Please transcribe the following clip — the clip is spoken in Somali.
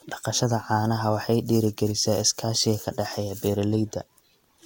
Dhaqashada caanaha waxay dhiirigelisaa iskaashiga ka dhexeeya beeralayda.